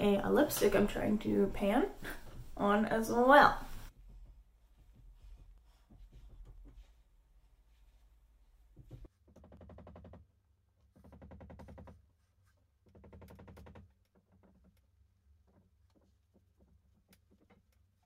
a lipstick I'm trying to pan, on as well.